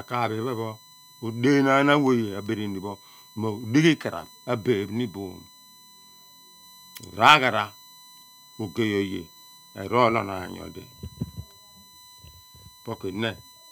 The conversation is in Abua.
mirakaaph iphen pho odeenaan aweyea abirini pho mo odighi ikpraph mo abeeph ni iboom a r' aaghara ogey oye erolonaan nyodi pokuineeh.